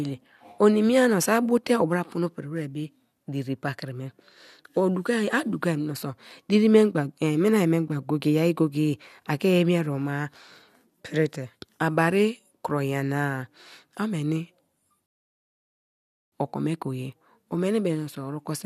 bele? O nimi ya menso a bote o bara pono pri wara be diri pakri me o duka a duka menso diri mengba mini ai mengba i ai go- go ye aki mie erebo ba prite a bari kuro nyana-a